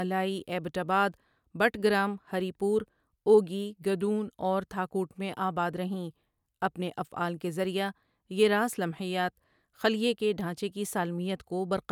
الائی، Abbottabad, Battagram, Haripur, Oghi, Gadoon اور تهاکوٹ میں آباد رہیں اپنے افعال کے ذریعہ یہ راس لمحیات، خلیے کے ڈھانچے کی سالمیت کو